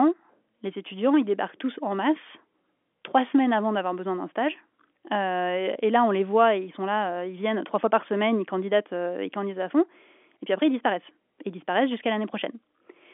les étudiants, ils débarquent tous en masse, trois semaines avant d'avoir besoin d'un stage. Euh, et là, on les voit, ils sont là, euh, ils viennent trois fois par semaine, ils candidatent, euh, ils candidatent à fond. Et puis après, ils disparaissent. ils disparaissent jusqu'à l'année prochaine.